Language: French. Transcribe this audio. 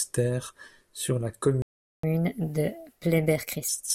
Finistère, sur la commune de Pleyber-Christ.